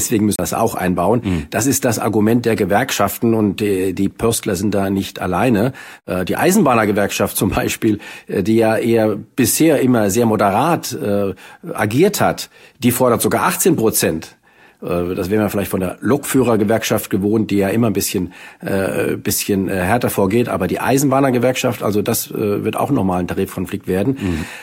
Deswegen müssen das auch einbauen. Mhm. Das ist das Argument der Gewerkschaften. Und die, die Postler sind da nicht alleine. Die Eisenbahnergewerkschaft zum Beispiel, die ja eher bisher immer sehr moderat agiert hat, die fordert sogar 18 Prozent. Äh, das wäre man vielleicht von der Lokführergewerkschaft gewohnt, die ja immer ein bisschen, äh, bisschen äh, härter vorgeht. Aber die Eisenbahnergewerkschaft, also das äh, wird auch nochmal ein Tarifkonflikt werden. Mhm.